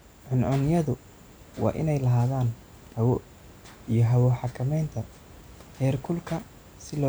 Cuncunyadu waa inay lahaadaan hawo iyo hawo-xakamaynta heerkulka si